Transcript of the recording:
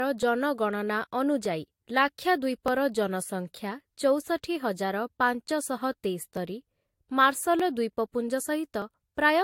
ଜନଗଣନା ଅନୁଯାୟୀ ଲାକ୍ଷାଦ୍ୱୀପର ଜନସଂଖ୍ୟା ଚଉଷଠି ହଜାର ପାଞ୍ଚ ଶହ ତେସ୍ତରି ମାର୍ଶଲ ଦ୍ୱୀପପୁଞ୍ଜ ସହିତ ପ୍ରାୟ